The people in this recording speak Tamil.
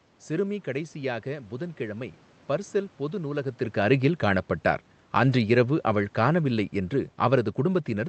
சிறுமி கடைசியாக புதன்கிழமை பர்செல் பொது நூலகத்திற்கு அருகில் காணப்பட்டார், அன்று இரவு அவள் காணவில்லை என்று அவரது குடும்பத்தினர்